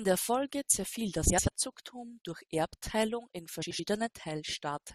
der Folge zerfiel das Herzogtum durch Erbteilung in verschiedene Teilstaaten.